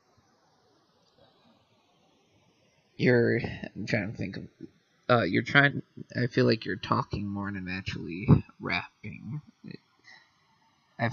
you're I'm trying to think of uh, you're trying I feel like you're talking more than actually rapping. It, I've,